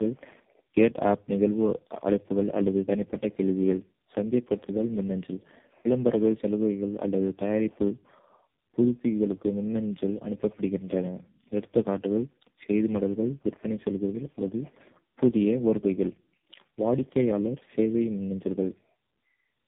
கேட்அப், நிகழ்வு அழைப்புகள் அல்லது தனிப்பட்ட கேள்விகள். சந்தைப்படுத்தல் மின்னஞ்சல்கள் விளம்பரங்கள், சலுகைகள் அல்லது தயாரிப்பு புதுப்பிப்புகளுக்கு மின்னஞ்சல்கள் அனுப்பப்படுகின்றன. எடுத்துக்காட்டுகள்: செய்திமடல்கள், விற்பனைச் சலுகைகள் அல்லது புதிய வருகைகள். வாடிக்கையாளர் சேவை மின்னஞ்சல்கள்